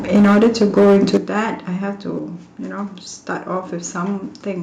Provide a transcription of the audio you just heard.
in order to go into that I have to you know start off with something